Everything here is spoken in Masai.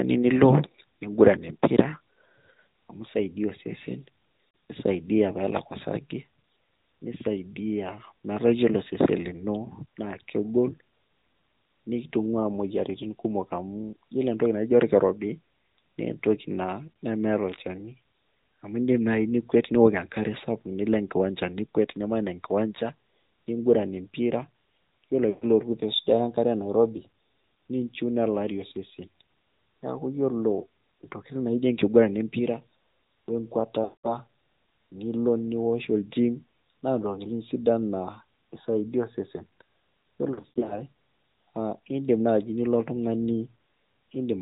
Niko ning'uran empira, amu isaidia osesen, nisaidia peelak osarge, nisaidia metaa iyiolo osesen lino naa kegol, nitungua imoyiaritin kumok amu iyiolo entoki naijo olkirobi, naa entoki naa nemeeta olchani, amu idim naaji, nikuet Niko enkare sapuk nilo enkiwancha nikwet, niman enkiwancha, ning'uran empira. iyiolo nisujare enkare Nairobi, ninchiu nelaari osesen. neeku iyiolo ntokitin naijo enkiguran empira. Enkwetata, Niko nikwet, niosh ol gym naa ntokitin sidan naa isaidia osesen. iyiolo sii ae naa idim naaji nilo oltungani, idim